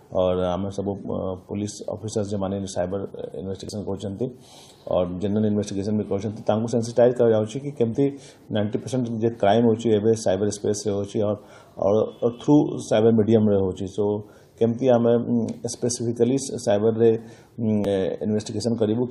और आम सब पुलिस अफिसर्स जो मैंने सैबर इनभेस्टिगेसन कर और जेनेल इनभेस्टिगेसन भी कर सेनसीटाइज कि नाइंटी परसेंट जे क्राइम होची साइबर स्पेस रे होची और और थ्रू साइबर मीडियम रे होची सो केमती आम स्पेसिफिकली साइबर रे इन्वेस्टिगेशन करूँ